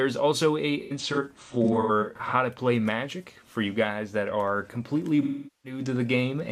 there's also a insert for how to play Magic for you guys that are completely to the game